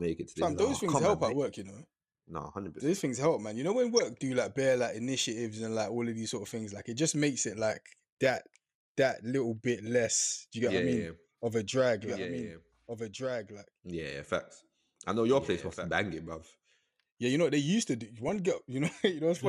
make it today. Fam, those like, things help on, at mate. work, you know. No, hundred percent. These things help, man. You know when work do like bare like initiatives and like all of these sort of things, like it just makes it like that that little bit less. Do you get yeah, what I mean? Yeah. Of a drag, like yeah, yeah, facts. I know your place was banging, bruv. Yeah, you know they used to do one girl. You know, you know it's